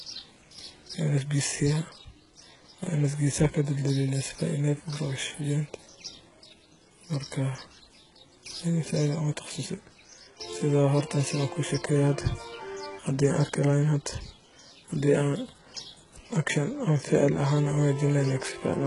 fudud oo dhaqaalihiisa yar